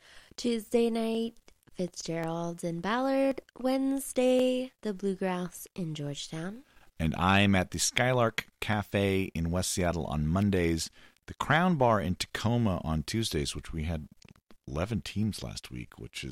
Tuesday night, Fitzgerald's in Ballard. Wednesday, the Bluegrass in Georgetown. And I'm at the Skylark Cafe in West Seattle on Mondays, the Crown Bar in Tacoma on Tuesdays, which we had 11 teams last week, which